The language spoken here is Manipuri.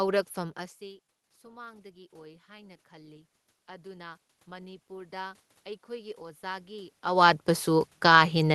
ꯍꯧꯔꯛꯐꯝ ꯑꯁꯤ ꯁꯨꯃꯥꯡꯗꯒꯤ ꯑꯣꯏ ꯍꯥꯏꯅ ꯈꯜꯂꯤ, ꯑꯗꯨꯅ ꯃꯅꯤꯄꯨꯔꯗ ꯑꯩꯈꯣꯏꯒꯤ ꯑꯣꯖꯥꯒꯤ ꯑꯋꯥꯠꯄꯁꯨ ꯀꯥ ꯍꯦꯟꯅ